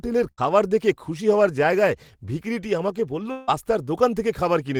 হোটেলের খাবার দেখে খুশি হওয়ার জায়গায়, ভিখিরিটি আমাকে বলল রাস্তার দোকান থেকে খাবার কিনে